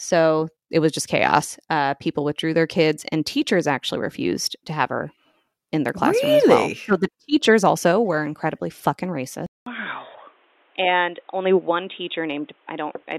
so it was just chaos. Uh, people withdrew their kids, and teachers actually refused to have her in their classroom really? as well. So the teachers also were incredibly fucking racist. Wow. And only one teacher named I don't I